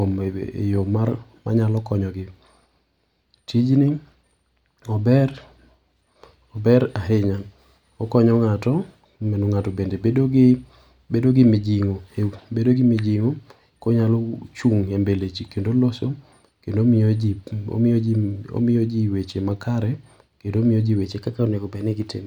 kuom eyor mar ma nyalo konyo gi. Tijni ober, ober ahinya okonyo ng'ato mondo ng'ato bende bedo gi bedo gi mijingo bedo gi mijing'o konyalo chung' embeleji kendo loso. kendo omiyo ji omiyo ji weche makare kendo omiyo ji weche kaka onego bed ni gi timo.